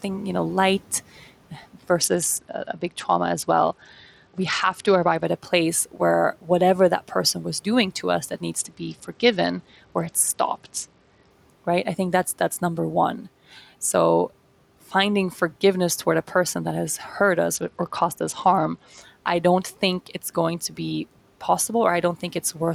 something you know light versus a big trauma as well. We have to arrive at a place where whatever that person was doing to us that needs to be forgiven, where it stopped right i think that's that's number 1 so finding forgiveness toward a person that has hurt us or caused us harm, I don't think it's going to be possible or I don't think it's